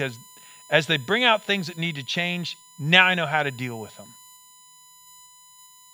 because as they bring out things that need to change, now I know how to deal with them.